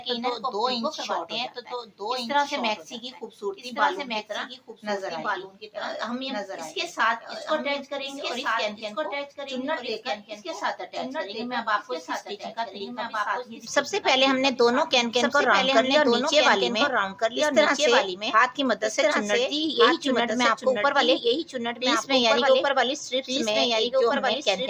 के इनर को पीको करवाते हैं तो, तो दो इंच शॉर्ट हो जाता है इस तरह से मैक्सी की खूबसूरती बालून की तरह नजर आएगी हम ये इसके साथ इसको अटैच करेंगे और इस कैन कैन को चुन्नट देकर इसके साथ अटैच करेंगे मैं अब आपको इसकी स्टिचिंग का तरीका भी साथ ही सबसे पहले हमने दोनों कैन कैन को राउंड कर लिया और नीचे वाली में इस तरह से हाथ की मदद से चुन्नट दी यही चुन्नट मैं आपको ऊपर वाले पीस में यानी कि ऊपर वाली स्ट्रिप्स में एक जो हमने कैन